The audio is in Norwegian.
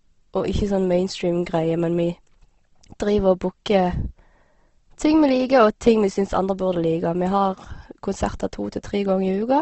Og ikke sånn mainstream-greier, men vi driver og booker ting vi liker og ting vi syns andre burde like, og vi har konserter to til tre ganger i uka.